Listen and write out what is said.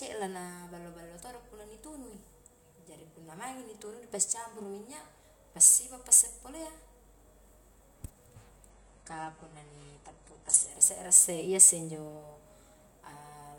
ce'la na ballo-ballo todo punna ni tunu i jari punna maingi ni tunu, ni pasicampuru minyak assipa pa isse polea ka punna ni tappu ta se're-se're isse iya isse injo a